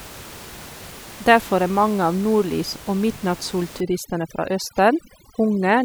Derfor er mange av nordlys- og midnattssolturistene fra Østen unge,